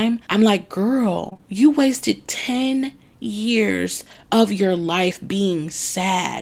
I'm like, girl, you wasted 10 years of your life being sad.